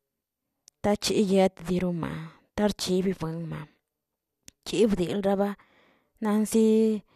tachet yet biroma taechiri buen ma, bchilbdil raba nanzi